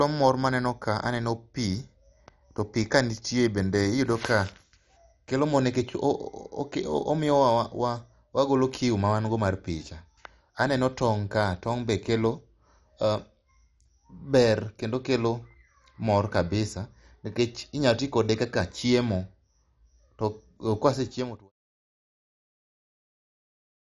mor maneno ka aneno pii to pii ka nitie bende iyudo ka kelo mor nikech omiyowa wagolo kiu mawan go mar pii cha. Aneno tong' ka, tong' be kelo ,eah, ber kendo kelo mor kabisa nikech inyalo tii kod ekaka chiemo to kwasechiemo to wayieng. Aneno law,